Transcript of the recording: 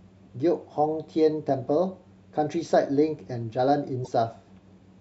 Giok Hong Tian Temple Countryside Link and Jalan Insaf